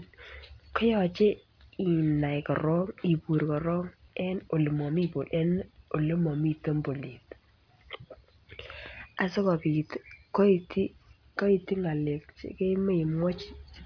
koyache inai korook ibuur korok en olemomite bolet. Asikobiit kait ng'alek chekakemwach chito